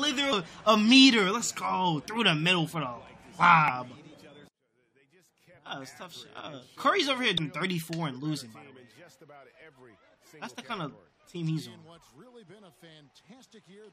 slither a, a meter. Let's go. Through the middle for the lob. It's tough shots. Uh, Curry's over here dropping 34 and losing, by the way. That's the kind of team he's on.